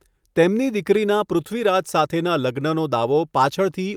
તેમની દીકરીના પૃથ્વીરાજ સાથેના લગ્નનો દાવો પાછળથી